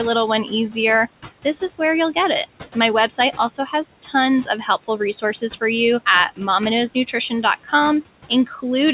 little one easier, this is where you'll get it. My website also has tons of helpful resources for you at mamaknowsnutrition.com, including